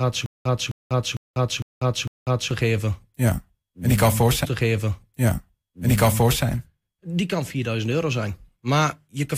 geven. Ja, en die kan fors zijn? Die kan 4000 euro zijn. Maar je café